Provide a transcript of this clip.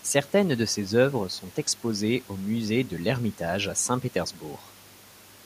Certaines de ses œuvres sont exposées au Musée de l'Ermitage à Saint-Pétersbourg.